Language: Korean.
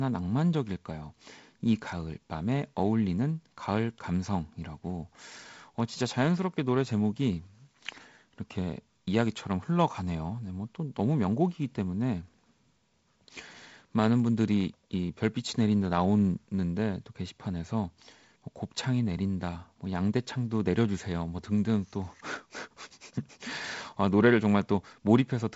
낭만적일까요? 이 가을 밤에 어울리는 가을 감성이라고. 어, 진짜 자연스럽게 노래 제목이 이렇게 이야기처럼 흘러가네요. 네, 뭐또 너무 명곡이기 때문에 많은 분들이 이 별빛이 내린다 나오는데 또 게시판에서 뭐 곱창이 내린다, 뭐 양대창도 내려주세요, 뭐 등등 또 아, 노래를 정말 또 몰입해서